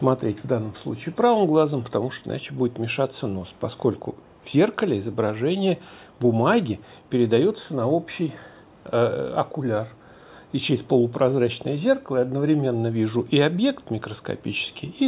смотреть в данном случае правым глазом, потому что иначе будет мешаться нос, поскольку в зеркале изображение бумаги передается на общий э, окуляр. И через полупрозрачное зеркало я одновременно вижу и объект микроскопический, и